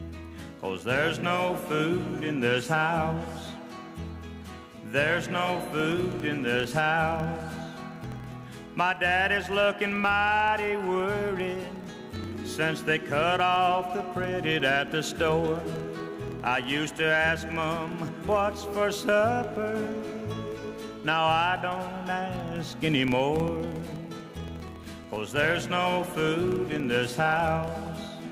Cause there's no food in this house. There's no food in this house. My daddy's looking mighty worried. Since they cut off the credit at the store, I used to ask Mom, what's for supper? Now I don't ask anymore. Cause there's no food in this house.